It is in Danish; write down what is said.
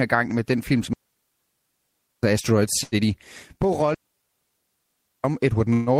her gang med den film, som Asteroid City. På rollelisten som Edward